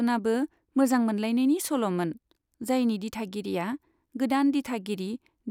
सावथुनाबो मोजां मोनलायनायनि सल'मोन, जायनि दिथागिरिआ गोदान दिथागिरि